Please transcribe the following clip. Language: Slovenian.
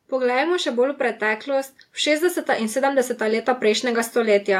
Poglejmo še bolj v preteklost, v šestdeseta in sedemdeseta leta prejšnjega stoletja.